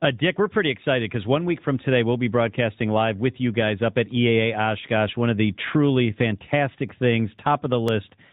Uh, Dick, we're pretty excited because one week from today, we'll be broadcasting live with you guys up at EAA Oshkosh, one of the truly fantastic things, top of the list